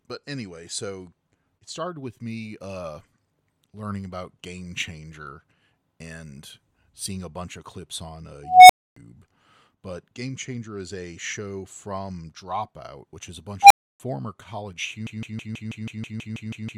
But anyway, so it started with me uh, learning about Game Changer and seeing a bunch of clips on uh, YouTube. But Game Changer is a show from Dropout, which is a bunch former college humor